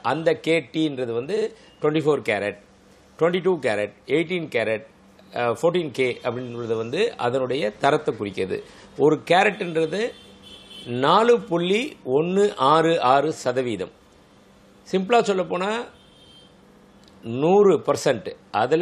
அந்த கேட்டின்றது வந்து twenty four carat twenty two carat eighteen carat fourteen K அப்படின்றது வந்து அதனுடைய தரத்தை குறிக்கிறது ஒரு கேரட்டுன்றது நாலு புள்ளி ஒன்று ஆறு ஆறு சதவீதம் சிம்பிளாக சொல்லப்போனால் நூறு பர்சன்ட் அதில்